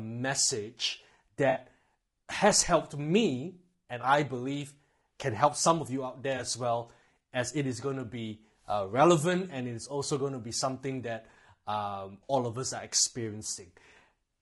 message that has helped me, and I believe can help some of you out there as well, as it is going to be uh, relevant and it is also going to be something that um, all of us are experiencing.